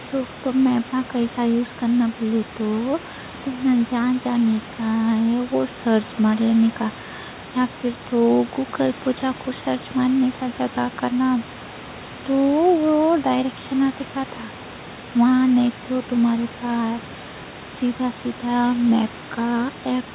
تو، میپ کیسا یوز کرنا بولے تو تم نے جہاں جانے کا ہے وہ سرچ مار لینے کا یا پھر تو گوگل پوچھا کو سرچ مارنے کا، جگہ کا نام تو وہ ڈائریکشن آتے مانے تو تمہارے پاس سیدھا سیدھا میپ کا ایپ